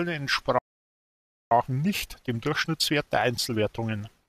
entsprachen "nicht" dem Durchschnittswert der Einzelwertungen.